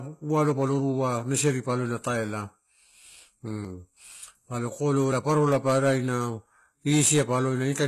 kusi ualuai palo iruina neseri pa alona taila umano kokoleu parola pa eraina. Isi pa aloina inikain